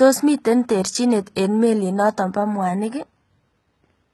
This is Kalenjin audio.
Tos mitei terchineet eng melinotok po mwaniik.ii?